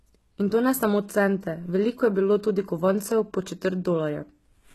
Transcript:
In to ne samo cente, veliko je bilo tudi kovancev po četrt dolarja.